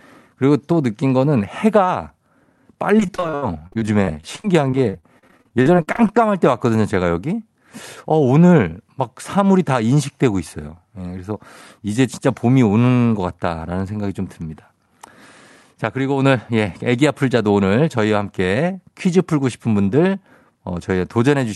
그리고 또 느낀 거는 해가 빨리 떠요. 요즘에 신기한 게 예전에 깜깜할 때 왔거든요. 제가 여기. 어, 오늘 막 사물이 다 인식되고 있어요. 예, 그래서 이제 진짜 봄이 오는 것 같다라는 생각이 좀 듭니다. 자, 그리고 오늘, 예, 애기 아플자도 오늘 저희와 함께 퀴즈 풀고 싶은 분들, 어, 저희와 도전해